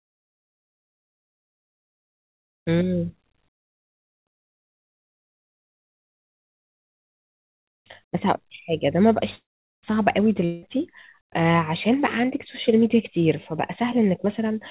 امم بس هقول حاجة ده ما بقاش صعب قوي دلوقتي آه عشان بقى عندك سوشيال ميديا كتير فبقى سهل انك مثلا